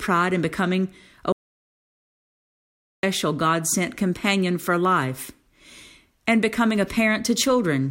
pride in becoming a special God sent companion for life, and becoming a parent to children,